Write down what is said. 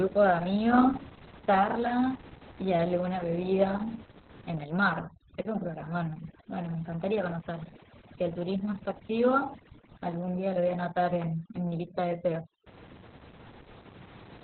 grupo de amigos, charla y alguna bebida en el mar. Es un programón, me- bueno, me encantaría conocer. Si el turismo está activo, algún día lo voy a anotar en, en mi lista de deseos.